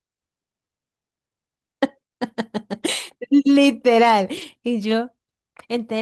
Literal. Y yo, entonces